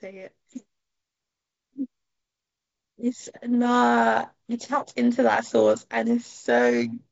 say it? It's nah, you tapped into that sauce and it's so